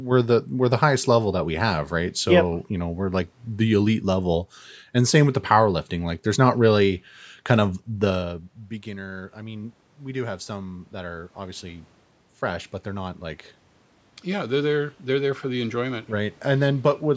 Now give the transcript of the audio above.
the we're the highest level that we have right so yep. you know we're like the elite level and same with the powerlifting like there's not really kind of the beginner i mean we do have some that are obviously fresh but they're not like yeah they're there they're there for the enjoyment right and then but with